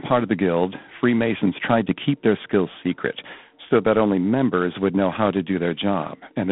part of the guild, Freemasons tried to keep their skills secret so that only members would know how to do their job and